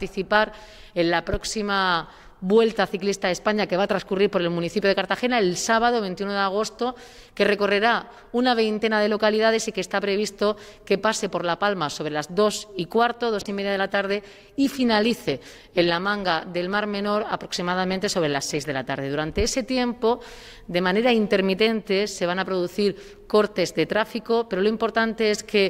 participar en la próxima Vuelta Ciclista de España que va a transcurrir por el municipio de Cartagena el sábado 21 de agosto, que recorrerá una veintena de localidades y que está previsto que pase por La Palma sobre las dos y cuarto, dos y media de la tarde y finalice en la manga del Mar Menor aproximadamente sobre las seis de la tarde. Durante ese tiempo, de manera intermitente, se van a producir cortes de tráfico, pero lo importante es que